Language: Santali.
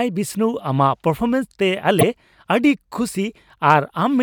ᱵᱤᱥᱱᱩ, ᱟᱢᱟᱜ ᱯᱟᱨᱯᱷᱳᱨᱚᱢᱮᱱᱥ ᱛᱮ ᱟᱞᱮ ᱟᱹᱰᱤ ᱠᱷᱩᱥᱤ ᱟᱨ ᱟᱢ